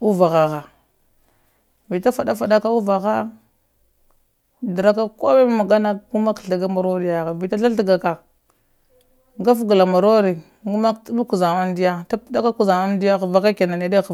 uvahaha vita fada faka uvaha vudaraka makka koh magana makka maroriyaha vita thathagaka gaffgala marori guma ka taptada ka ta ku zama amdniya vita taptaka kuzama amdiya havaka nde